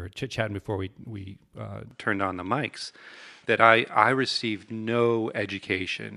chit chatting before we we uh, turned on the mics that I I received no education,